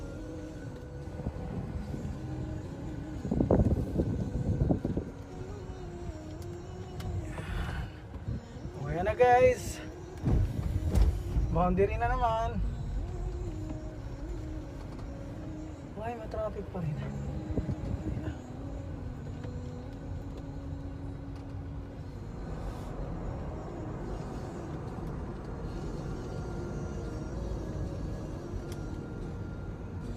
Okay na guys. Boundary na naman. Ay, matraffic pa rin.